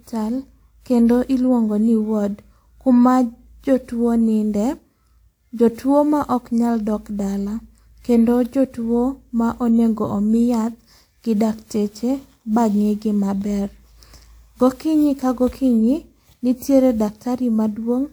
osuptal kendo iluongo ni ward, kuma jotuo ninde. Jotuo ma ok nyal dok dala, kendo jotuo ma onego omi yath gi dakteche ba ng'i gi maber. Gokinyi ka gokinyi, nitiere daktari maduong'